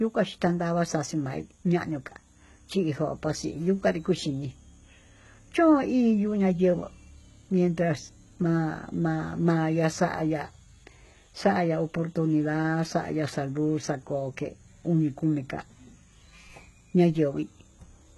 yukán xhitán ndava xaxhi ma'a ñañoká chikoxhi yuka nduka yikoxhin chon iño ñayenguó mientras ma'a ma'a maya xaya xaya oportunida xaya salud koke uni komi ka'a nayo'ó kuii